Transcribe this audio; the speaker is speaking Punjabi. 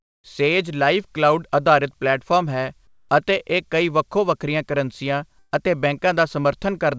ਸੇਜ ਲਾਈਵ' ਕਲਾਊਡ ਅਧਾਰਿਤ ਪਲੈਟਫਾਰਮ ਹੈ ਅਤੇ ਇਹ ਕਈ ਵੱਖੋ ਵੱਖਰੀਆਂ ਕਰੰਸੀਆਂ ਅਤੇ ਬੈਂਕਾਂ ਦਾ ਸਮਰਥਨ ਕਰਦਾ